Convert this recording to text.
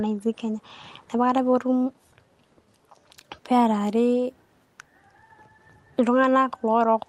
colonization .inapa kata peoru ,pearari iltunganak lorook